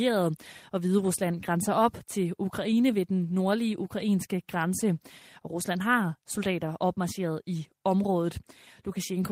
allierede, og Hvide Rusland grænser op til Ukraine ved den nordlige ukrainske grænse. Og Rusland har soldater opmarcheret i området. Lukashenko